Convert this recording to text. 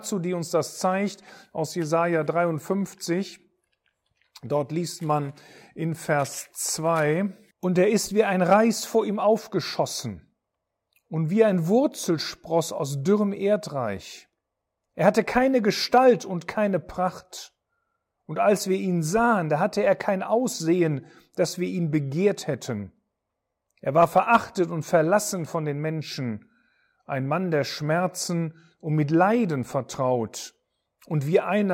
die uns das zeigt, aus Jesaja 53. Dort liest man in Vers 2, und er ist wie ein Reis vor ihm aufgeschossen und wie ein Wurzelspross aus dürrem Erdreich. Er hatte keine Gestalt und keine Pracht und als wir ihn sahen, da hatte er kein Aussehen, dass wir ihn begehrt hätten. Er war verachtet und verlassen von den Menschen, ein Mann der Schmerzen und mit Leiden vertraut, und wie einer,